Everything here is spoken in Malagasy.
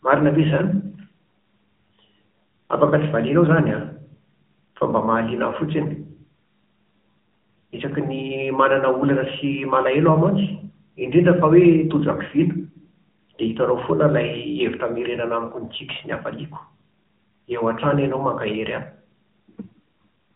Marina ve izany? Afaka tsy valianao izany an, fa mba mahaliana ahy fotsiny! Isaky ny manana olana sy malahelo aho mantsy, indrindra fa hoe tojo hakiviana, dia hitanao foana ilay hevitra hamerenana amiko ny tsiky sy ny hafaliako. Eo hatrany ianao mankahery ahy.